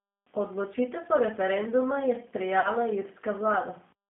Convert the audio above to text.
Odločitev o referenduma je sprejala irska vlada.